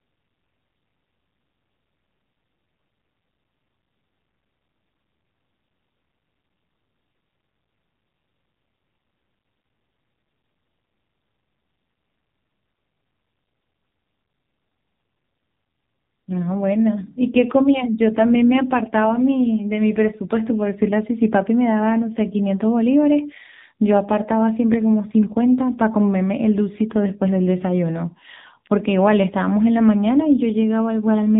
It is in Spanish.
Ah, buena. ¿Y qué comías? Yo también me apartaba mi, de mi presupuesto, por decirlo así, si papi me daba, no sé, 500 bolívares, yo apartaba siempre como 50 para comerme el dulcito después del desayuno, porque igual estábamos en la mañana y yo llegaba igual al